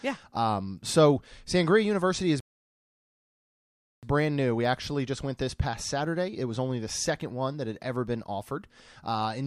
Yeah. Um, so Sangria University is brand new. We actually just went this past Saturday. It was only the second one that had ever been offered. Uh, and